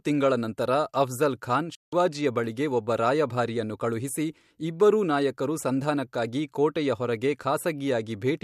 ತಿಂಗಳ ನಂತರ, ಅಫ್ಜಲ್ ಖಾನ್ ಶಿವಾಜಿಯ ಬಳಿಗೆ ಒಬ್ಬ ರಾಯಭಾರಿಯನ್ನು ಕಳುಹಿಸಿ ಇಬ್ಬರೂ ನಾಯಕರು ಸಂಧಾನಕ್ಕಾಗಿ ಕೋಟೆಯ ಹೊರಗೆ ಖಾಸಗಿಯಾಗಿ